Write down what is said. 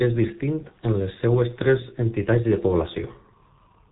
és distint en les seues tres entitats de població.